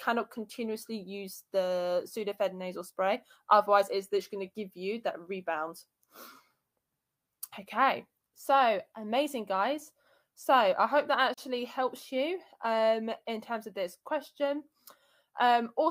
cannot continuously use the Sudafed nasal spray. Otherwise, it's going to give you that rebound. Okay, so amazing, guys. So I hope that actually helps you um, in terms of this question. Um,